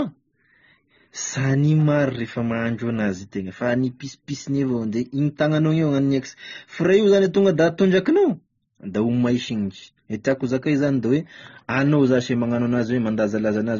sy ania maro refa mahandro anazy itegna fa ny pisipisiny avao de igny tagnanao igny gn'aniniako f'raha io zany gny tonga da atondrakinao, da ho may singitry, e tiako zakay zany da hoe, anao zase e magnano anazy oe mandanzalanza anazy